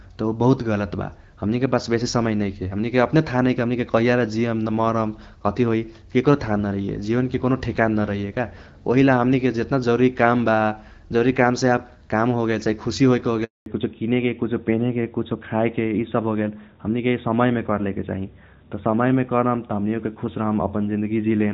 त ऊ बहुत गलत बा। हमनिके पास बेसी समय नैखे हमनीके अपने थाहा नै की हमनिके कैहाला जियम या मरम, कथी होई, केक्रो थाहा न रहैये, जीवनके कौनो ठेकान नरहैये का । ओहिले हमनिके जएतना जरुरी काम बा, जरुरी काम से अब काम होगेल चाहि खुसी होई के होगेल कुछो किनेके, कुछो पेहनेको, कुछो खाईके इ सब होगेल, हमनिके समयमे करलेके चाही । त समयमे करम त हमनियो के खुश रहम, अपन जिंदगी जिलेम